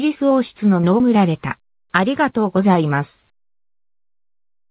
リス王室の納葬られた。ありがとうございます。